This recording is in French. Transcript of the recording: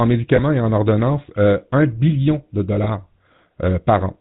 en médicaments et en ordonnances euh, un billion de dollars euh, par an.